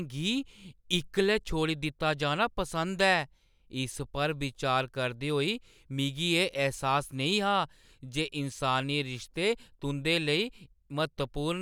गी इक्कले छोड़ी दित्ता जाना पसंद ऐ, इस पर बिचार करदे होई मिगी एह् ऐह्सास नेईं हा जे इन्सानी रिश्ते तुंʼदे लेई म्हत्तवपूर्ण